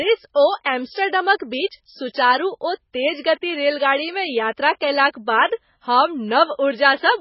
Paris ओ एम्स्टर्डमक बीच सुचारु ओ तेज गति रेलगाड़ीमे यात्रा कयलाक बाद हम नव ऊर्जासँ